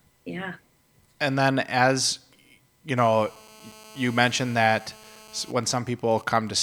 yeah. And then, as you know, you mentioned that when some people come to